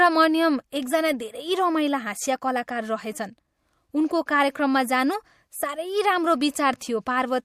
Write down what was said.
सुब्रमण्यम एकजना धेरै रमाइला हास्य कलाकार रहेछन्। उनको कार्यक्रममा जानु साह्रै राम्रो विचार थियो, पार्वती।